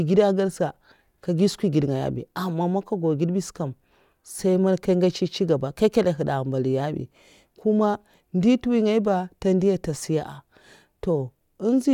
gigèyd agadsa nkè gi skwi ngèd ngaya bi aman nkè ngau ngèd bi sa kam siè man ngè ngtsè nchingaba nkè nkèlla nhèd nbaliya'n bi ndè ntèwi ngaya ba ntè ndèya ntè siya toh nzhèy